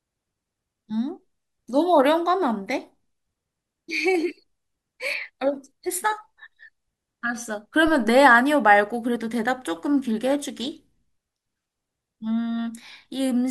응? 너무 어려운 거 하면 안 돼? 알았- 했어? 알았어. 그러면 네, 아니요 말고 그래도 대답 조금 길게 해주기. 음, 이